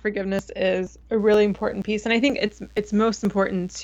forgiveness is a really important piece, and I think it's it's most important